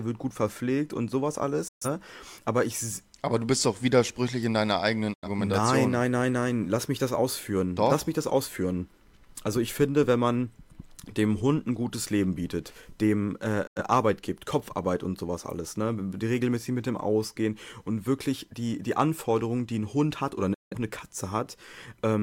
wird gut verpflegt und sowas alles, ne? Aber ich. Aber du bist doch widersprüchlich in deiner eigenen Argumentation. Nein, nein, nein, nein. Lass mich das ausführen. Doch? Lass mich das ausführen. Also ich finde, wenn man dem Hund ein gutes Leben bietet, dem äh, Arbeit gibt, Kopfarbeit und sowas alles, ne? Die regelmäßig mit dem Ausgehen und wirklich die, die Anforderungen, die ein Hund hat oder ne, eine Katze hat, ähm,